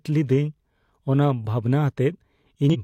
ᱞᱤᱫᱟᱹᱧ ᱚᱱᱟ ᱥᱚᱢᱵᱷᱚᱵᱚᱱᱟ ᱟᱛᱮ